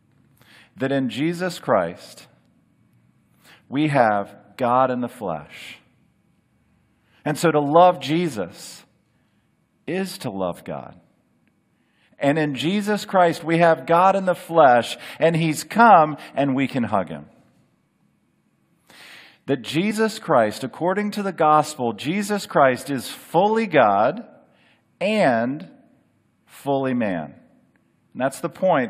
that in Jesus Christ, we have God in the flesh. And so to love Jesus is to love God. And in Jesus Christ, we have God in the flesh, and He's come, and we can hug Him. That Jesus Christ, according to the gospel, Jesus Christ is fully God and fully man. And that's the point